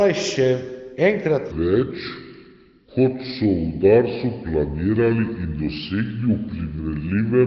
še enkrat več, kot so v Darsu planirali in dosegli v primerljivem